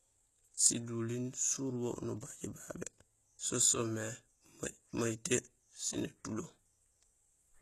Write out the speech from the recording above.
Siduliin surubo nibajé babé so soomé mayitee sén étulo.